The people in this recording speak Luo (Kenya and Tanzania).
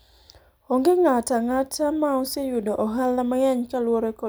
onge ng'ato ang'ata ma oseyudo ohala mang'eny kaluwore kod